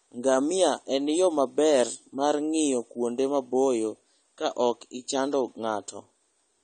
Ngamia en yo maber mar ng'iyo kuonde maboyo ka ok ichando ng'ato.